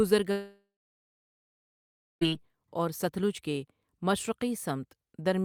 گزرگاہ مغربی اور ستلج کے مشرقی سمت